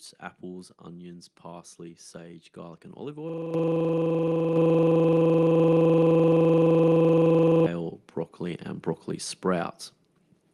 apples, onions, parsley, sage, garlic, and olive oil. kale, broccoli, and broccoli sprouts.